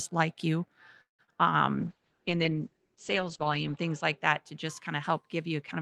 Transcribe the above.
like you. Um, and then sales volume, things like that, to just kind of help give you kind of